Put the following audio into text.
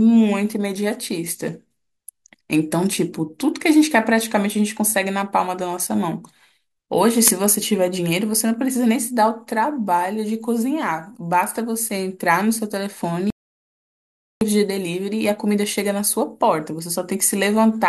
muito imediatista. Então, tipo, tudo que a gente quer praticamente a gente consegue na palma da nossa mão. Hoje, se você tiver dinheiro, você não precisa nem se dar o trabalho de cozinhar. Basta você entrar no seu telefone, de delivery e a comida chega na sua porta. Você só tem que se levantar,